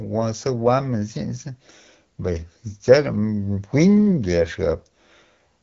za jwa'nmen zyn za mbay zera jwi'n mblya xab za